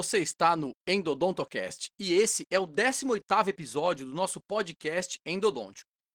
você está no Endodontocast e esse é o 18º episódio do nosso podcast Endodôntico.